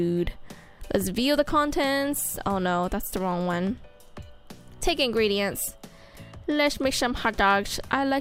Let's view the contents. Oh no, that's the wrong one. Take ingredients. Let's make some hot dogs. I like